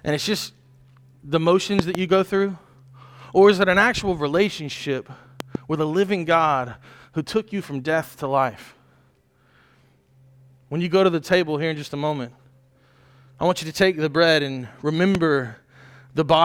and it's just the motions that you go through? Or is it an actual relationship with a living God who took you from death to life? When you go to the table here in just a moment, I want you to take the bread and remember the body